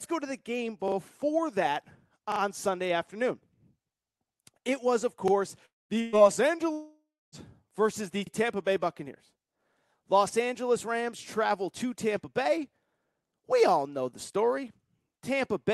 go to the game before that on Sunday afternoon. It was, of course, the Los Angeles versus the Tampa Bay Buccaneers. Los Angeles Rams travel to Tampa Bay. We all know the story. Tampa